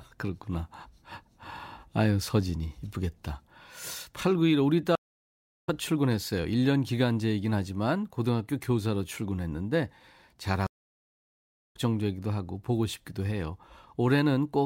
그렇구나. 아유, 서진이 이쁘겠다. 8915 우리 딸도 첫 출근했어요. 1년 기간제이긴 하지만 고등학교 교사로 출근했는데 잘하고 걱정되기도 하고 보고 싶기도 해요. 올해는 꼭